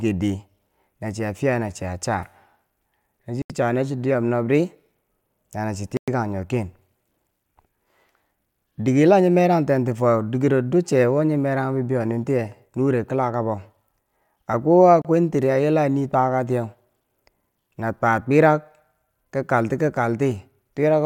dikeri di na achia fiya na achiya cha no chi cha no chi dwiyom nobri la chi tikang yo ken, dike la nyi merang ten ti foweu dikero duche wo nyi merang bibeiyo nen tiye nuree kila kabo a kwai wo a kwentiri a yila ni twakatiyeu na twa twirak ki kalti ki kalti twirako